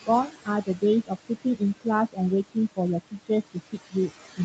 gone are the days of sitting in class and waiting for your teacher to feed you